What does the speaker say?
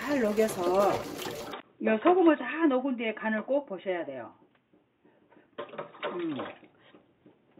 잘 녹여서 이 소금을 다 녹은 뒤에 간을 꼭 보셔야 돼요. 음.